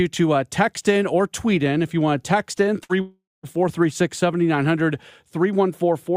you to uh, text in or tweet in. If you want to text in, 314 436 7900, 314